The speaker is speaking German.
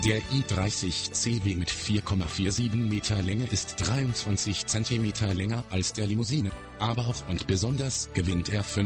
Der i30CW mit 4,47 Meter Länge ist 23 Zentimeter länger als der Limousine, aber auch und besonders gewinnt er 5